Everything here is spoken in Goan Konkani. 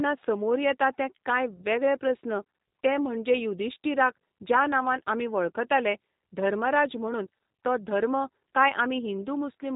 समोर येता तें कांय वेगळे प्रस्न ते म्हणजे युद्धीष्टीराक ज्या नांवान आमी वळखताले धर्मराज म्हणून तो धर्म काय आमी हिंदू मुस्लीम